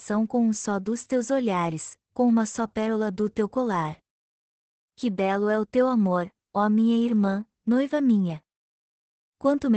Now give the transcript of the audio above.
com um só dos teus olhares, com uma só pérola do teu colar. Que belo é o teu amor, ó minha irmã, noiva minha! Quanto